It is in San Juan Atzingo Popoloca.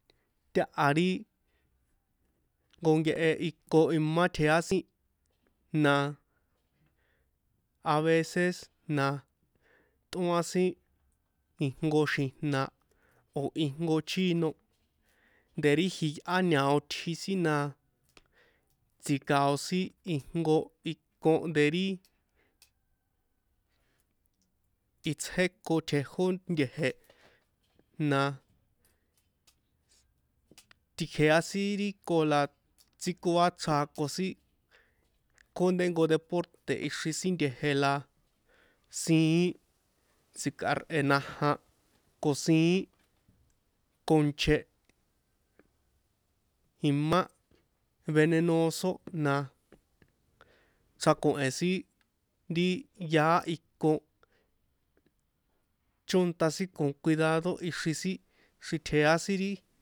Táha ri jnko nkehe iko imá tjea sin na a vece na tꞌóan sin ijnko xi̱jna̱ o̱ ijnko chíno de ri jiyꞌá ñao itji sin na tsji̱kao̱ sin ijnko ikon de ri itsjé ko tjejó nte̱je̱ na tikjea sin ri iko la ntsíkoa chrakon sin kjóndé jnko deporte ixri sin nte̱je̱ la siín tsi̱ka̱rꞌe naja ko siín konche imá venenosó na chráko̱hen sin ri yaá ikon chónta sin con cuidado ixri sin xritja sin ri